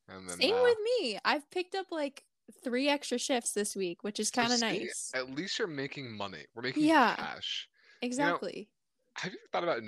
And then, Same uh, with me. I've picked up like three extra shifts this week, which is kind of nice. At least you're making money. We're making yeah, cash. Exactly. You know, have you thought about